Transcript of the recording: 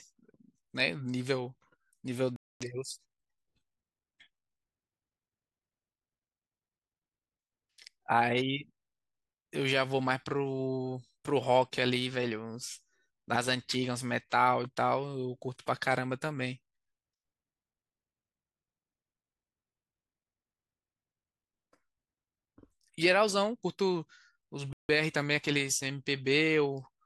né, nível, nível Deus. Aí eu já vou mais pro, pro rock ali, velho. Uns, das antigas, uns metal e tal. Eu curto pra caramba também. Geralzão, curto os BR também, aqueles MPB ou